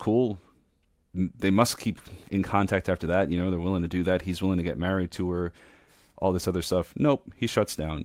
cool. They must keep in contact after that. You know, they're willing to do that. He's willing to get married to her, all this other stuff. Nope, he shuts down.